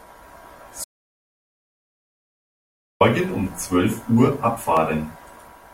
morgen um zwölf Uhr abfahren.